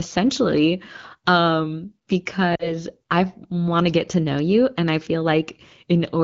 essentially, um, because I want to get to know you. And I feel like in